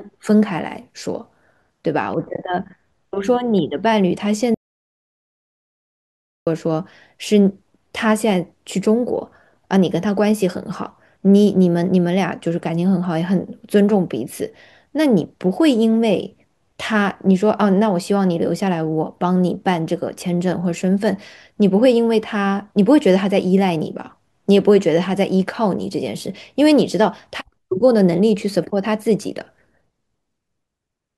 分开来说，对吧？我觉得，比如说你的伴侣，他现果说是他现在去中国。啊，你跟他关系很好，你你们你们俩就是感情很好，也很尊重彼此，那你不会因为他你说哦，那我希望你留下来，我帮你办这个签证或身份，你不会因为他，你不会觉得他在依赖你吧？你也不会觉得他在依靠你这件事，因为你知道他有足够的能力去 support 他自己的。